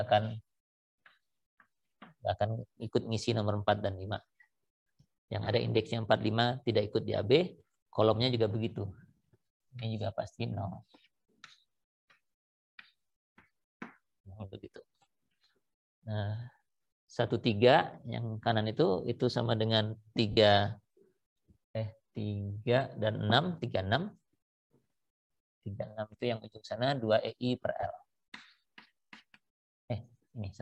akan nggak akan ikut ngisi nomor 4 dan 5. Yang ada indeksnya 45 tidak ikut di AB, kolomnya juga begitu. Ini juga pasti 0. begitu. Nah, satu tiga yang kanan itu itu sama dengan tiga eh tiga dan enam tiga enam tiga enam itu yang ujung sana dua ei per l eh ini